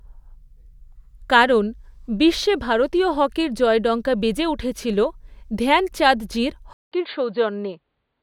কারণ, বিশ্বে ভারতীয় হকির জয়ডঙ্কা বেজে উঠেছিল ধ্যানচাঁদজির হকির সৌজন্যে।